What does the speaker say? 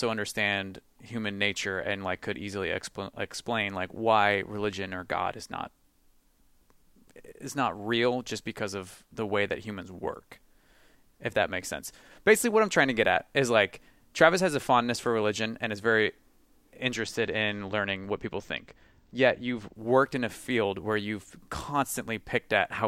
understand human nature and like could easily expl- explain like why religion or God is not is not real just because of the way that humans work, if that makes sense. Basically, what I'm trying to get at is like Travis has a fondness for religion and is very interested in learning what people think. Yet you've worked in a field where you've constantly picked at how